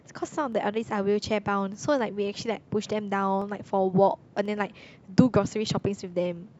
cause some of the elderlies are wheelchair bound so like we actually like push them down like for a walk and then like do grocery shoppings with them